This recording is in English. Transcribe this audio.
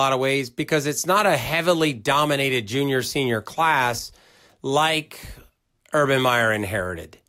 lot of ways because it's not a heavily dominated junior senior class like Urban Meyer inherited.